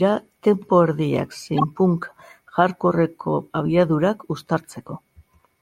dira tempo erdiak zein punk-hardcoreko abiadurak uztartzeko.